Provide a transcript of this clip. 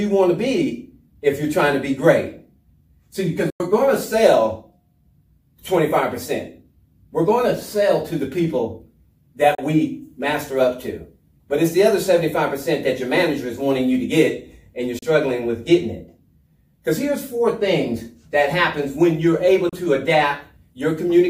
want to be if you're trying to be great. See, because we're going to sell 25%. We're going to sell to the people that we master up to. But it's the other 75% that your manager is wanting you to get and you're struggling with getting it. Because here's four things that happens when you're able to adapt your